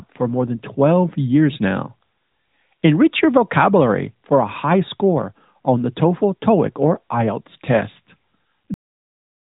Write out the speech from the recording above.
for more than 12 years now. Enrich your vocabulary for a high score on the TOEFL, TOEIC, or IELTS test. blog